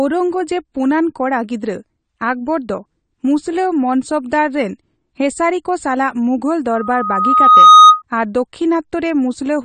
ᱳᱨᱚᱸᱜᱽᱡᱮᱵᱤᱡ ᱯᱩᱱᱟᱹᱱ ᱠᱚᱲᱟ ᱜᱤᱫᱽᱨᱟᱹ ᱟᱠᱵᱚᱨ ᱫᱚ ᱢᱩᱥᱞᱟᱹ ᱢᱚᱱᱥᱚᱵᱫᱟᱨ ᱨᱤᱱ ᱦᱮᱸᱥᱟᱨᱤ ᱠᱚ ᱥᱟᱞᱟᱜ ᱢᱩᱜᱚᱞ ᱫᱚᱨᱵᱟᱨ ᱵᱟᱹᱜᱤ ᱠᱟᱛᱮ ᱟᱨ ᱫᱟᱠᱠᱷᱤᱱᱟᱛᱚ ᱨᱮ ᱢᱩᱥᱞᱟᱹ